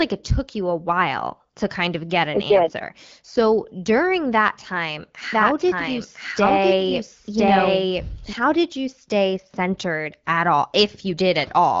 like it took you a while to kind of get an answer. So during that time, how did you stay, you know, how did you stay centered at all, if you did at all?